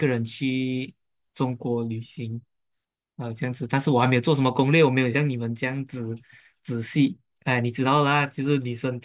个人去中国旅行啊，这样子。但是我还没有做什么攻略，我没有像你们这样子仔细。哎，你知道啦，就是女生